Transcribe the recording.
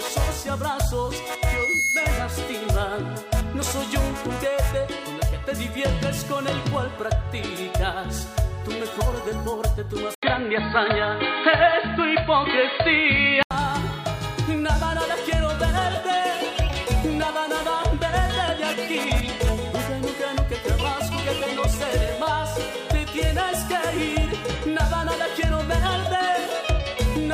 besos y abrazos que hoy me lastiman. No soy un juguete con el que te diviertes, con el cual practicas. Tu mejor deporte, tu más grande hazaña es tu hipocresía. Nada, nada quiero verte Nada, nada, vete de aquí Nunca, nunca, nunca te que Porque no seré más Te tienes que ir Nada, nada quiero verte